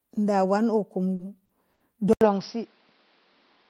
da gan nu kon doloon si